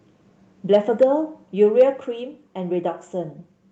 Blephagel Urea Cream and Redoxon